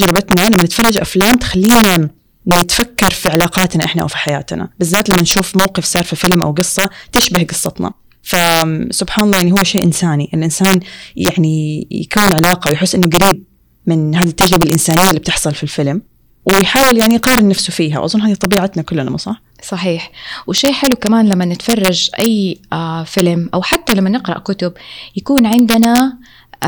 تجربتنا لما نتفرج افلام تخلينا نتفكر في علاقاتنا احنا وفي حياتنا، بالذات لما نشوف موقف صار في فيلم او قصه تشبه قصتنا. فسبحان الله يعني هو شيء انساني، الانسان يعني يكون علاقه ويحس انه قريب من هذه التجربه الانسانيه اللي بتحصل في الفيلم ويحاول يعني يقارن نفسه فيها، واظن هذه طبيعتنا كلنا صح؟ صحيح وشيء حلو كمان لما نتفرج أي آه، فيلم أو حتى لما نقرأ كتب يكون عندنا